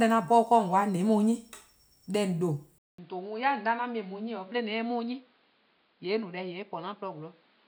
'de :on 'kwa :on se-eh 'on 'nyi, deh :on :due' :on to-a worn yai' :on 'da :an mu 'on 'nyi 'o 'de :on se-eh 'on 'nyi, :yee' eh no de h eh po 'an :porluh 'zorn.